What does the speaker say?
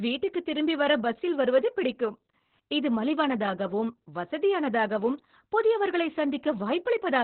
வீட்டுக்குத் திரும்பி வர பஸ்ஸில் வருவது பிடிக்கும். இது மலிவானதாகவும், வசதியானதாகவும் புதியவர்களைச் சந்திக்க வாய்ப்பளிப்பதாகவும்